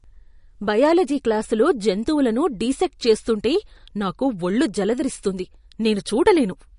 Biology క్లాసులో జంతువులను dissect చేస్తుంటే నాకు వళ్ళు జలదరిస్తుంది, నేను చూడలేను.